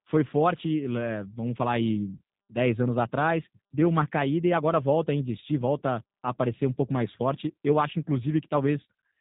foi forte, é, vamos falar aí, 10 anos atrás, deu uma caída e agora volta a investir, volta a aparecer um pouco mais forte. Eu acho, inclusive, que talvez,